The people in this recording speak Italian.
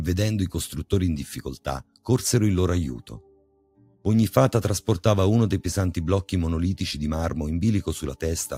vedendo i costruttori in difficoltà, corsero in loro aiuto. Ogni fata trasportava uno dei pesanti blocchi monolitici di marmo in bilico sulla testa